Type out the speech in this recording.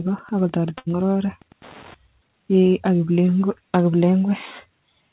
ak kotoreti ng'ororet eeh ak kiplekwet,